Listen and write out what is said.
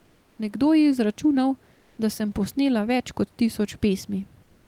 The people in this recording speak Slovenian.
Nekdo je izračunal, da sem posnela več kot tisoč pesmi.